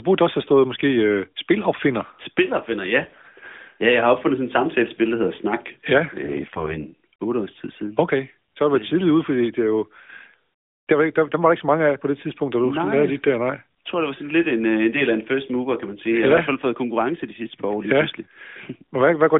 burde det også have stået måske øh, spilopfinder. Spilopfinder, ja. Ja, jeg har opfundet sådan et samtalespil, der hedder Snak, ja. øh, for en otte års tid siden. Okay, så har du været tidligt ude, fordi det er jo... Der var, der, der var der ikke så mange af på det tidspunkt, da du nej. lavede dit der, nej. Jeg tror, det var sådan lidt en, øh, en del af en first mover, kan man sige. Ja. Jeg har i hvert fald fået konkurrence de sidste par år lige ja. pludselig. hvad, hvad går